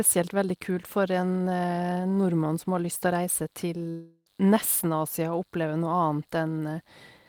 spesielt veldig kult for en nordmann som har lyst å reise til nesten-Asia og oppleve noe annet enn